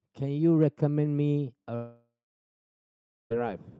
can you recommend me a Drive